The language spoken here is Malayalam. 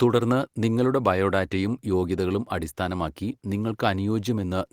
തുടർന്ന്, നിങ്ങളുടെ ബയോഡാറ്റയും യോഗ്യതകളും അടിസ്ഥാനമാക്കി നിങ്ങൾക്ക് അനുയോജ്യമെന്ന്